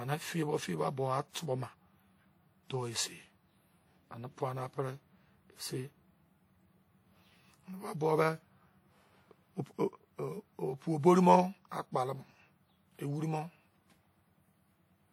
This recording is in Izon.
ane fe bo am fe a bowa tobo ma dou ese ane pai na pre ise a ba bo be opu obori mo akpalemo ewiri mo